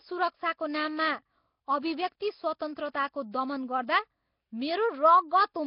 सुरक्षाको नाममा अभिव्यक्ति स्वतन्त्रताको दमन गर्दा मेरो रगत